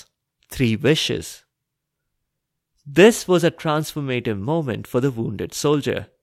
three wishes. This was a transformative moment for the wounded soldier.